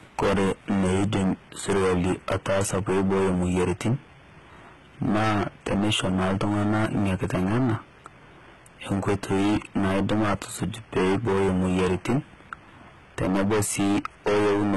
Kore neidim sirkali ataasa peyie eiboyoo moyiarritin, naa teneishoo naa iltung'ana nia kiteng'ena e nkotoi naidim atusuuj pee eibooyo moyiarritin, teneboo si o younotoo